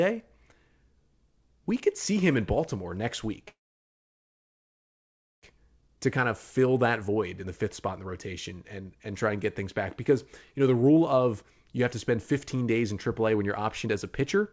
We could see him in Baltimore next week to kind of fill that void in the fifth spot in the rotation and and try and get things back because you know the rule of you have to spend 15 days in AAA when you're optioned as a pitcher.